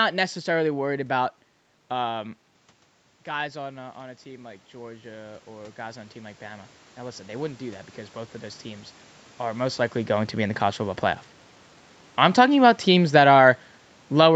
not necessarily worried about um, guys on a, on a team like Georgia or guys on a team like Bama. Now listen, they wouldn't do that because both of those teams are most likely going to be in the college football playoff. I'm talking about teams that are lower